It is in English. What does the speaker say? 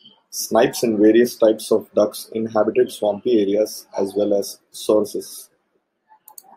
Snipes and various types of ducks inhabited swampy areas, as well as soruses.